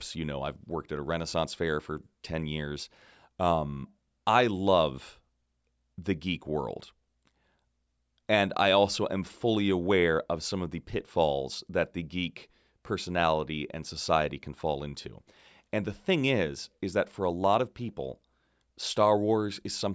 you know, I've worked at a Renaissance fair for 10 years. Um, I love the geek world and I also am fully aware of some of the pitfalls that the geek personality and society can fall into. And the thing is, is that for a lot of people, Star Wars is